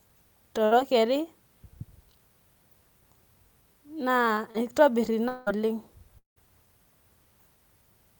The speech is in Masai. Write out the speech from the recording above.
tolokerina kitobir ina oleng.